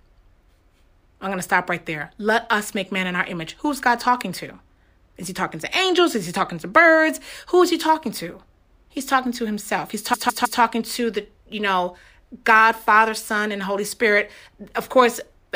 I'm going to stop right there. Let us make man in our image. Who's God talking to? Is he talking to angels? Is he talking to birds? Who is he talking to? He's talking to himself. He's talking to the, you know, God, Father, Son, and Holy Spirit. Of course,